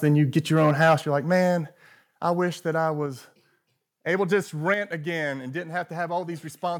Then you get your own house. You're like, man, I wish that I was able to just rent again and didn't have to have all these